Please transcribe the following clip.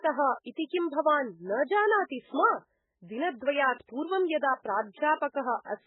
इति किं भवान् न जानाति स्म? दिनद्वयात् पूर्वं यदा प्राध्यापकः